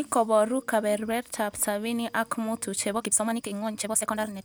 kobaru kebebertaab sabini ak mutu chebo kipsomanink eng ngwony chebo sokondar netai?